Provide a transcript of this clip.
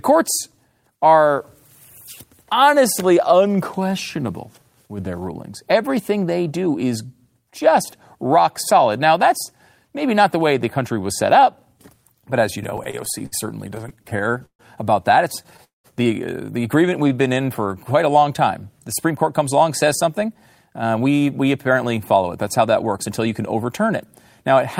courts are honestly unquestionable with their rulings. Everything they do is just rock solid. Now, that's maybe not the way the country was set up. But as you know, AOC certainly doesn't care about that. It's the, uh, the agreement we've been in for quite a long time. The Supreme Court comes along, says something, uh, we, we apparently follow it. That's how that works until you can overturn it. Now, it